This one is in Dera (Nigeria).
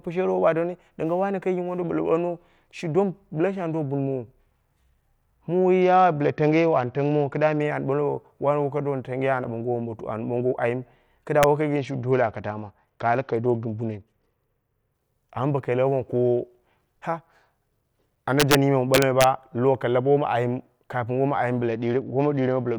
sherowo ba donni ɗɨn ga wane kai gɨn wonduwoiru bɨla ɓoono monding shang an do bunmo wo, mum woi yaghau bɨla tange wen an tangɨmowo kɨdda mi an ɓalwo woko dong na tangeghe an ɓoango ayim kɨdda woi kai gɨn shiu dole aka tamma, ka ali kai don gɨn bunenn amma bokai lau womakoowo ha anajanyi me wun ɓalmai loow ka lab ayim kapin woma ayim woma ɗirma bɨla